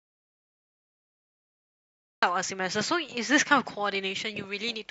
out a semester so it's this kind of coordination you really need to